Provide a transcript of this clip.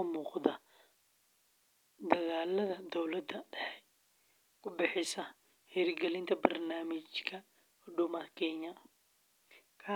muuqda dadaallada dowladda dhexe ku bixisay hirgelinta barnaamijka Huduma Kenya,